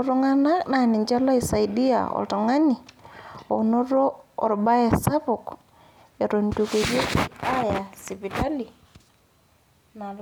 eton itu eyai sipitali